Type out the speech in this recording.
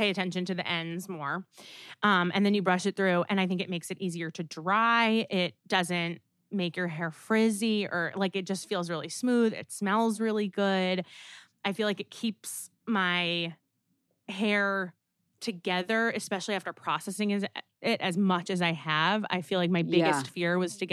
pay attention to the ends more um, and then you brush it through and i think it makes it easier to dry it doesn't make your hair frizzy or like it just feels really smooth it smells really good i feel like it keeps my hair together, especially after processing it as much as I have. I feel like my biggest yeah. fear was to